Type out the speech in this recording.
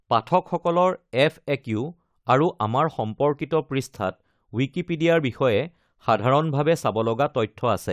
পাঠকসকলৰ FAQ আৰু আমাৰ সম্পৰ্কিত পৃষ্ঠাত ৱিকিপিডিয়াৰ বিষয়ে সাধাৰণভাৱে চাব লগা তথ্য আছে।